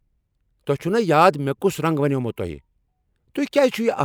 تۄہہ چھوٕ نا یاد مےٚ کس رنگ ونیٛوموٕ تۄہہ؟ تہۍ کیٛاز چھوٕ یہ